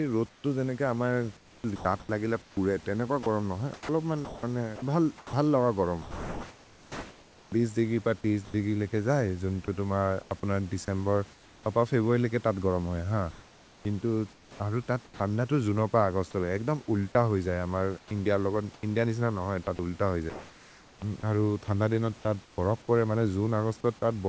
रोत्तु जेनेके अमर् गत् लगिल पुरे। ते एनेको गरम् नहि। अलोब् मन्ने भल् लग गरम् होइ अरु। भिश् दिगि प तिश् दिगि लेके जै। जुन्तु तुम्ह अप्न देचेम्बेर्। अप फेब्रुअर्य् लेके तत् गरम् होइ। किन्तु अरु तत् थन्द तु जुने, औगुस्त् होइ। एक्दम् उल्त होइ जै। अमर् इन्दिअन् लोगोन्। इन्दिअन् इस्न नहि होइ। तत् उल्त होइ जै। अरु थन्द देन तत् बरक् परे। मन्ने जुने, औगुस्त् तत्